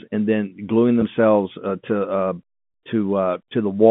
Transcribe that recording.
and then gluing themselves uh, to uh, to uh, to the wall,